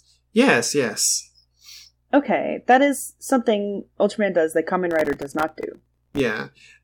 Yes, yes. Okay, that is something Ultraman does that Kamen Rider does not do. Yeah.